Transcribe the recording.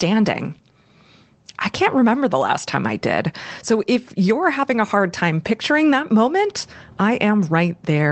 understanding. I can't remember the last time I did. So if you're having a hard time picturing that moment, I am right there